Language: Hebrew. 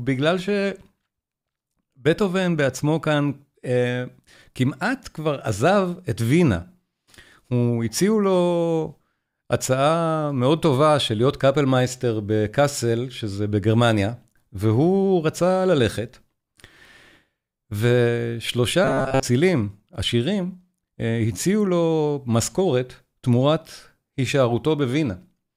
בגלל שבטהובן בעצמו כאן אה, כמעט כבר עזב את וינה. הוא הציעו לו הצעה מאוד טובה של להיות קאפלמייסטר בקאסל, שזה בגרמניה, והוא רצה ללכת. ושלושה אצילים עשירים אה, הציעו לו משכורת תמורת הישארותו בווינה.